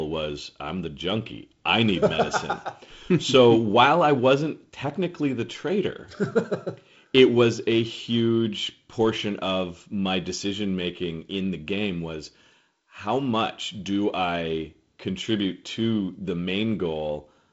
was I'm the junkie. I need medicine. so while I wasn't technically the traitor, it was a huge portion of my decision making in the game was how much do I contribute to the main goal